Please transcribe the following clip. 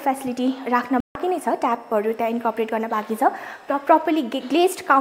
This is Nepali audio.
फेसिलिटी राख्न बाँकी नै छ ट्यापहरू त्यहाँ इन्कपरेट गर्न बाँकी छ र प्रपरली ग्लेस्ड